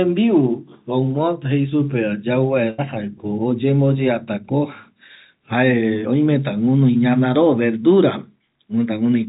Tembiu ongog jei supeva yauvaera jaeko oyemboyeatako jare oimeta guinoi ñanaro vaerdura, oime guinoi